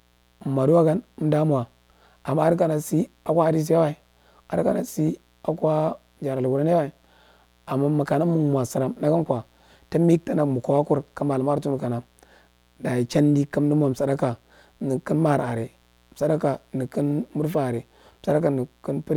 madiwo gan umda mo anna adika siako heath yawa adikasira thioth gan kop tind tanagu mokkkowa kur ka mallar ma are tunu kana kandu mo sadaka ne gan makkur are, sadaka ri kun maddfe are gan sada ka